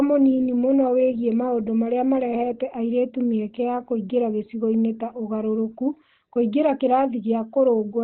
mũnini mũno wĩgiĩ maũndũ marĩa marehete airĩtu mĩeke ya kũingĩra gĩcigo-inĩ ta ũgarũrũku, kũingĩra kĩrathi gĩa kũrũngwo,